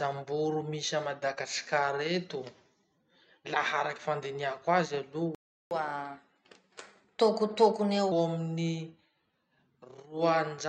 karazam-boro misy a madagasikara eto, laha araky fandinihako azy aloha tokotokony eo amin'ny